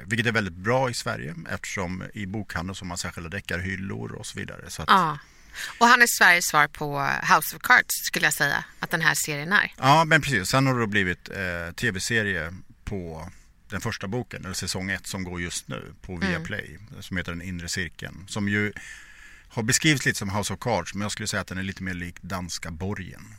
vilket är väldigt bra i Sverige eftersom i bokhandeln så har man särskilda deckarhyllor och så vidare. Så att, ah. Och han är Sveriges svar på House of Cards skulle jag säga att den här serien är. Ja, men precis. Sen har det då blivit eh, tv-serie på den första boken, eller säsong ett som går just nu på mm. Viaplay mm. som heter Den inre cirkeln. Som ju har beskrivits lite som House of Cards men jag skulle säga att den är lite mer lik danska borgen.